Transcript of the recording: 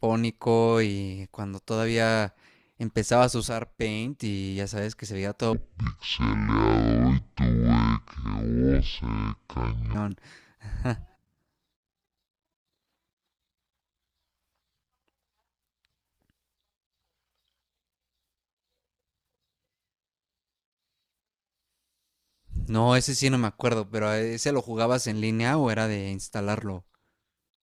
telefónico y cuando todavía empezabas a usar Paint y ya sabes que se veía todo pixeleado y tuve que, oh, se ve cañón. No, ese sí no me acuerdo, pero eh, ¿ese lo jugabas en línea o era de instalarlo?